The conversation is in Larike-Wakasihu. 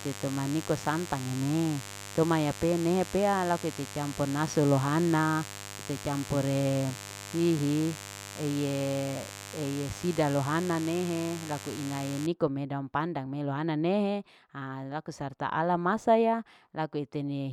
ite to maniko santange toma ya pe nehe ya pea laku ite campur nasu lohana ite campure hihi eye eye sida lohana nehe laku inaye nikome daun pandan me ne loha nehe laku serta ala masaya laku itene